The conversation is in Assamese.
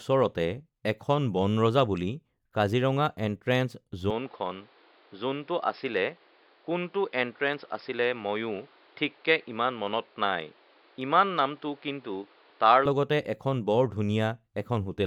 ওচৰতে এখন বনৰজা বুলি কাজিৰঙা এনট্ৰেন্স যোনখন যোনটো আছিলে কোনটো এনট্ৰেন্স আছিলে মইয়ো ঠিককে ইমান মনত নাই ইমান নামটো কিন্তু তাৰ লগতে এখন বৰ ধুনীয়া এখন হোটেল